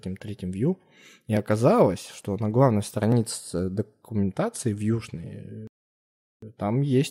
этим третьим view, и оказалось, что на главной странице э, документации вьюшной э, там есть